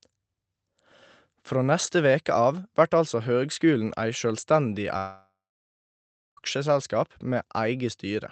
Frå neste veke av vert altså høgskulen ei sjølvstendig aksjeselskap med eige styre.